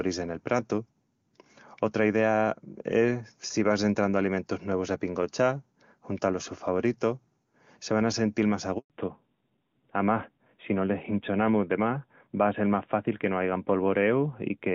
en el pratu. Otra idea: es si vas entrandu alimentus nuevus a pingochás, junta los sus favoritus,,se van a sentil más a gustu. Amás, si no les hinchonamus de más, va a sel más faci que no aigan polvoreus i que